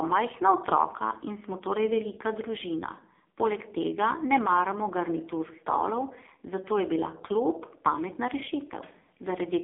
majhna otroka in smo torej velika družina, poleg tega ne maramo garnitur stolov, zato je bila klop pametna rešitev, zaradi